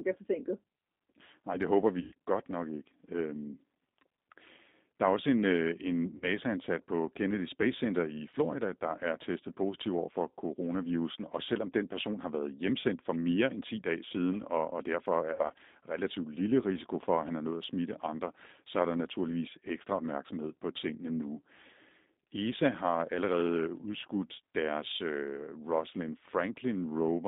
bliver forsinket. Nej, det håber vi godt nok ikke. Øhm der er også en, øh, en NASA-ansat på Kennedy Space Center i Florida, der er testet positiv over for coronavirusen, og selvom den person har været hjemsendt for mere end 10 dage siden, og, og derfor er der relativt lille risiko for, at han er nået at smitte andre, så er der naturligvis ekstra opmærksomhed på tingene nu. ESA har allerede udskudt deres øh, Rosalind Franklin